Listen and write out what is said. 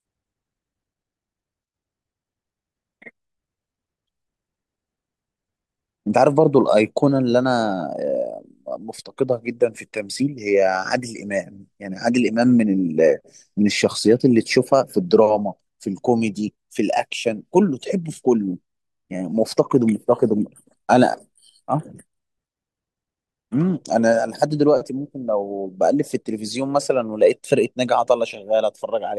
أنت عارف برضو الأيقونة اللي أنا آه، مفتقدها جدا في التمثيل هي عادل إمام يعني عادل إمام من ال... من الشخصيات اللي تشوفها في الدراما في الكوميدي في الأكشن كله تحبه في كله يعني مفتقده مفتقده م- أنا أه امم انا أنا لحد دلوقتي ممكن لو بقلب في التلفزيون مثلا ولقيت فرقه ناجي عطا الله شغاله اتفرج